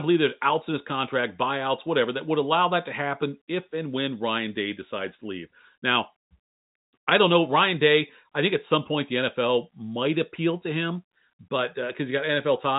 believe there's outs in his contract, buyouts, whatever, that would allow that to happen if and when Ryan Day decides to leave. Now, I don't know. Ryan Day, I think at some point the NFL might appeal to him, but because uh, he's got NFL ties,